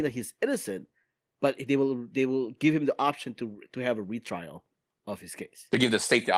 that he's innocent, but they will they will give him the option to to have a retrial of his case. They give the state the